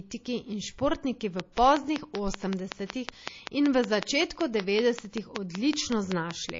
politiki in športniki v poznih osemdesetih in v začetku devetdesetih odlično znašli.